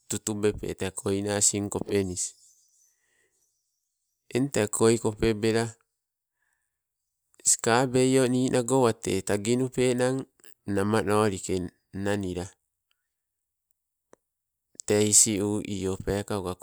tutubepe te koina asing kopenis. Eng te koi kopebela, skabeio ninago wate taginupenna, namanolike nanila tee isi uio tee peekauka